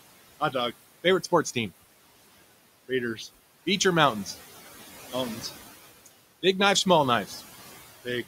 Hot dog. Favorite sports team? Raiders. Beach or mountains? Mountains. Big knife, small knives? Big